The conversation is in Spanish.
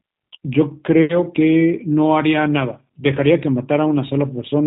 Yo creo que no haría nada. Dejaría que matara a una sola persona